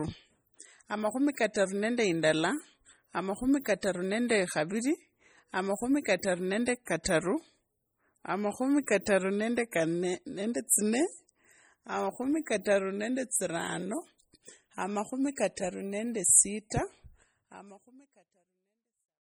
kateru nende indala, amakhumi kataru nende khaviri, amakhumi kataru nende khataru, amakhumi kataru nende tsinne amakhumikatani nende tsirano, amakhumikataru nende sita, amakhumi katara nende saba.